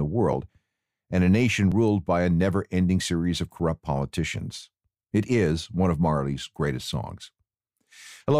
the world, and a nation ruled by a never ending series of corrupt politicians. It is one of Marley's greatest songs. Hello